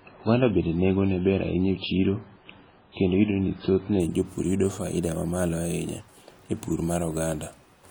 Oganda bende nengo ne ber ahinya e chiro kendo iyudo ni jopur yudo faida ma malo ahinya e pur mar oganda.